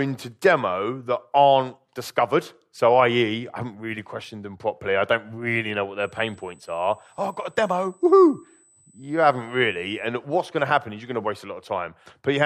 into demo that aren't discovered. So, i.e., I haven't really questioned them properly. I don't really know what their pain points are. Oh, I've got a demo. Woohoo! You haven't really. And what's going to happen is you're going to waste a lot of time. Put your